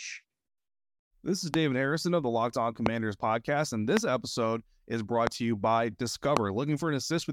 This is David Harrison of the Locked On Commanders podcast, and this episode is brought to you by Discover. Looking for an assist with